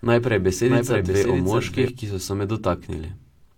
Najprej besedica, dve, o moških, ki so se me dotaknili.